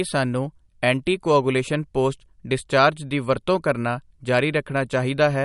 ਸਾਨੂੰ anticoagulation post discharge ਦੀ ਵਰਤੋਂ ਕਰਨਾ ਜਾਰੀ ਰੱਖਣਾ ਚਾਹੀਦਾ ਹੈ?